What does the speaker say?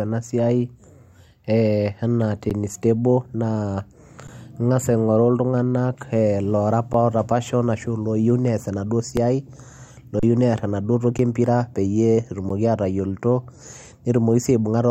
ena siai ena tennis table naa ingas aingoruu ilntunganak oota passion oyieu nes enaduo siai laduo oar enaduo pira netumoki sii atayiolito aibunga too